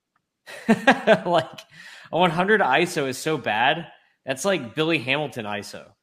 like a 100 ISO is so bad. That's like Billy Hamilton ISO.